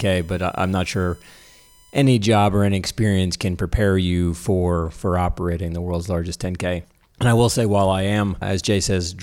10K, but I, am not sure any job or any experience can prepare you for for operating the world's largest 10K. And I will say, while I am, as Jay says,